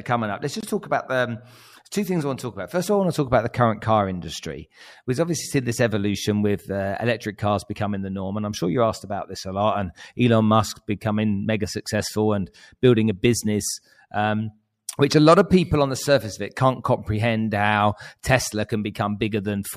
coming up, let's just talk about the. Um, two things I want to talk about. First, all, I want to talk about the current car industry. We've obviously seen this evolution with uh, electric cars becoming the norm, and I'm sure you're asked about this a lot. And Elon Musk becoming mega successful and building a business. Um, which a lot of people on the surface of it can't comprehend how Tesla can become bigger than